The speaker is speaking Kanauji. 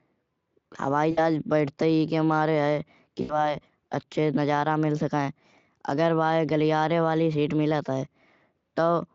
हवाई जहाज में बैठताई एके मारे है। कि अच्छे नजारा मिल सके। अगर बाये गलियारे वाली सीट मिलत है। तऊ